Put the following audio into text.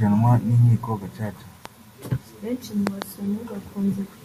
n’inkiko Gacaca